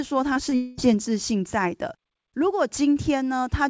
说它是限制性在的？如果今天呢，它